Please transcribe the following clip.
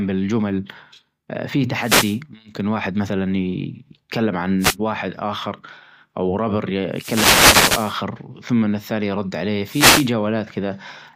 بالجمل في تحدي ممكن واحد مثلا يتكلم عن واحد اخر او رابر يتكلم عن رابر اخر والثاني يرد عليه في في جولات كده